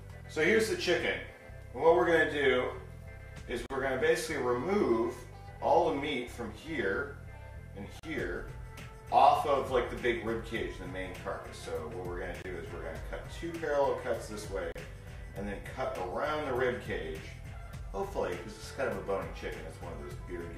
So here's the chicken. what we're going to do is we're going to basically remove all the meat from here and here off of like the big rib cage, the main carcass. So what we're gonna do is we're gonna cut two parallel cuts this way and then cut around the rib cage, hopefully, this is kind of a bony chicken, it's one of those beard